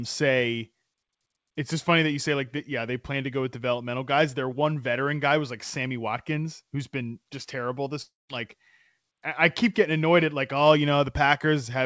say. It's just funny that you say like, yeah, they plan to go with developmental guys. Their one veteran guy was like Sammy Watkins, who's been just terrible this like I keep getting annoyed at like, oh, you know, the Packers have